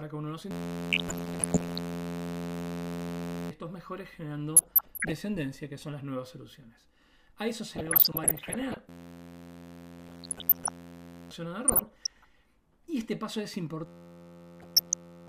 cada uno de los estos mejores generando descendencia, que son las nuevas soluciones. A eso se le va a sumar en general mutación o de error. Y este paso es importante.